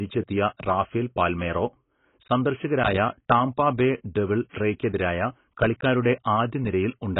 തിരിച്ചെത്തിയ Rafael Palmeiro, സന്ദർശകരായ Tampa Bay Devil റേയ്ക്കെതിരായ കളിക്കാരുടെ ആദ്യനിരയിൽ